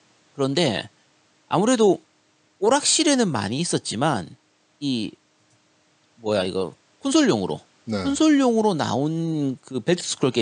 그런데 아무래도 오락실에는 많이 있었지만 이 뭐야 이거 콘솔용으로 네. 콘솔용으로 나온 그 배트스크롤